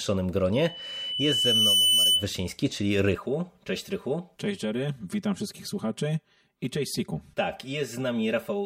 powiększonym gronie. Jest ze mną Marek Wyszyński, czyli Rychu. Cześć Rychu. Cześć Jerry, witam wszystkich słuchaczy i cześć Siku. Tak, i jest z nami Rafał